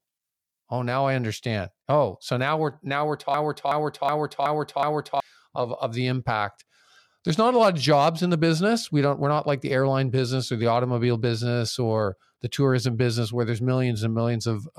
oh, now I understand. Oh, so now we're now we're talking of, of the impact. There's not a lot of jobs in the business. We don't we're not like the airline business or the automobile business or the tourism business where there's millions and millions of